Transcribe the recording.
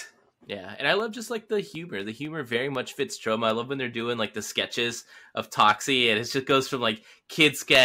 Yeah, and I love just like the humor. The humor very much fits Troma. I love when they're doing like the sketches of Toxie, and it just goes from like kid sketch